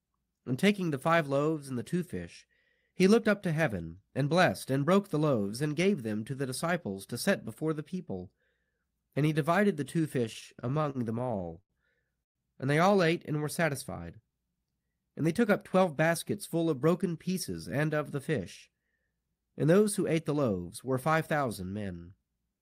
And taking the five loaves and the two fish, he looked up to heaven, and blessed, and broke the loaves, and gave them to the disciples to set before the people. And he divided the two fish among them all. And they all ate and were satisfied. And they took up twelve baskets full of broken pieces and of the fish. And those who ate the loaves were five thousand men.